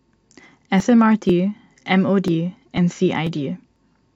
S M R T M O D and C I D